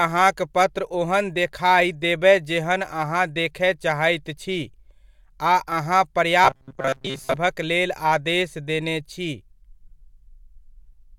अहाँक पत्र ओहन देखाइ देबय जेहन अहाँ देखय चाहैत छी आ अहाँ पर्याप्त प्रतिसभक लेल आदेश देने छी।